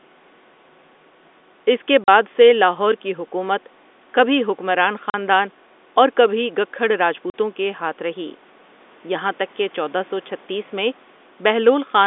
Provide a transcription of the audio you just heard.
اس کے بعد سے لاہور کی حکومت کبھی حکمران خاندان اور کبھی گکحڑ راجپوتوں کے ہاتھ رہی یہاں تک کہ چودہ سوچھتیس میں بہلول خان